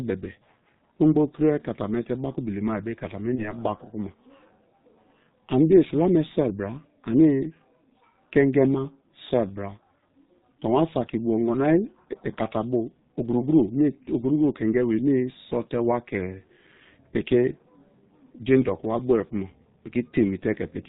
bebe-e kpongbokiri we ikata me te i baku bilema ikata me i baku-kuma anibio isila me soi̱ bra ane kenge me soi bra tonwa saki bu ongono we ikata bo ogu̱ru̱we kengebe me sote wa ke piki jein doku wa boe kuma i temite ke piki